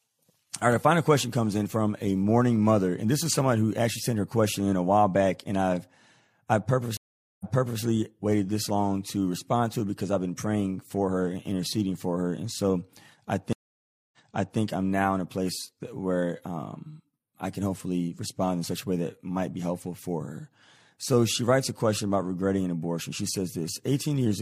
All right, our final question comes in from a mourning mother, and this is someone who actually sent her question in a while back, and I've I purposely waited this long to respond to it because I've been praying for her and interceding for her, and so I think I'm now in a place where um, I can hopefully respond in such a way that might be helpful for her. So she writes a question about regretting an abortion. She says this: 18 years